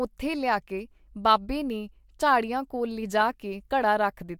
ਉੱਥੇ ਲਿਆ ਕੇ ਬਾਬੇ ਨੇ ਝਾੜੀਆਂ ਕੋਲ ਲਿਜਾ ਕੇ ਘੜਾ ਰੱਖ